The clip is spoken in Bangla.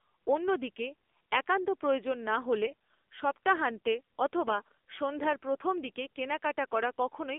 অন্যদিকে, একান্ত প্রয়োজন না হলে সপ্তাহান্তে অথবা সন্ধ্যার প্রথম দিকে কেনাকাটা করা কখনই